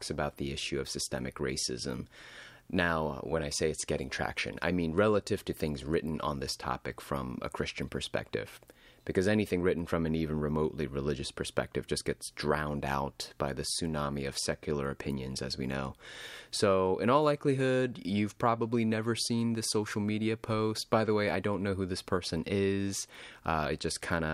about the issue of systemic racism. Now, when I say it's getting traction, I mean relative to things written on this topic from a Christian perspective because anything written from an even remotely religious perspective just gets drowned out by the tsunami of secular opinions, as we know. So, in all likelihood, you've probably never seen the social media post. By the way, I don't know who this person is. Uh, it just kind of,